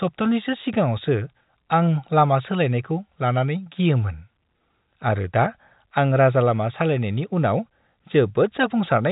सप्तानैसो सिगाङावसो, आं लामा सोलायनायखौ लानानै गियोमोन, आरो दा आं राजालामा सालायनायनि उनाव जोबोद जाफुंसारनाय